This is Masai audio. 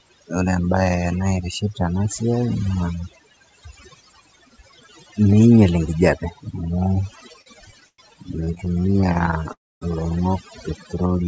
ore embae naitiship tena siai naa ming'iel enkijiape, amu mitumiya iloing'ok peteroli,